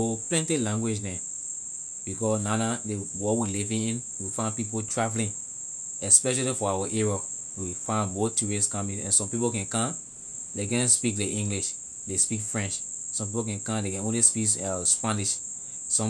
know plenty language neh because na na ley world we living in you find people traveling especially for our area you will find more tourist coming and some people can come ley can’t speak ley english ley speak french some people can come ley can only speak spanish some